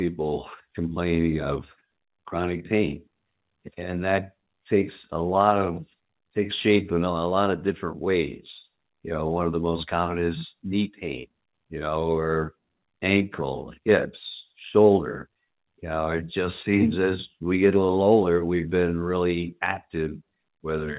people complaining of chronic pain, and that takes a lot of takes shape in a lot of different ways. You know, one of the most common is knee pain. You know, or ankle, hips, shoulder. You know, it just seems as we get a little older, we've been really active, whether